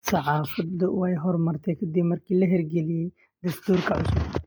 Saxaafaddu way horumartay ka dib markii la hirgeliyay dastuurka cusub.